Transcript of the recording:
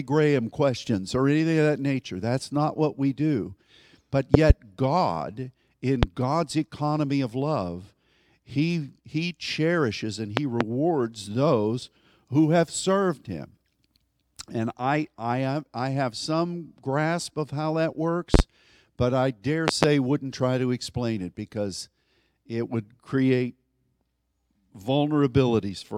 Graham questions or anything of that nature. That's not what we do. But yet, God, in God's economy of love, he, he cherishes and He rewards those who have served him. And I, I, have, I have some grasp of how that works, but I dare say wouldn't try to explain it because it would create vulnerabilities for